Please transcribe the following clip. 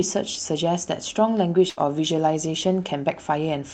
research suggests that strong language or visualisations can backfire and